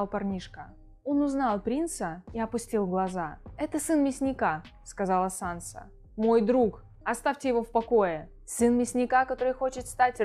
парнишка. Он узнал принца и опустил глаза. «Это сын мясника», — сказала Санса. «Мой друг, оставьте его в покое». «Сын мясника, который хочет стать